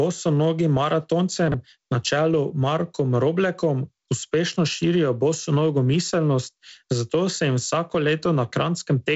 bosonogim maratoncem na čelu Markom Roblekom uspešno širijo bosonogo miselnost, zato se jim vsako leto na kranjskem